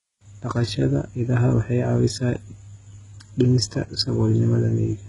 Dhaqashada idaha waxay caawisaa dhimista saboolnimada miyiga.